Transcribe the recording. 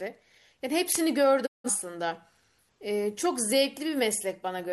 Yani hepsini gördüm aslında. Ee, çok zevkli bir meslek bana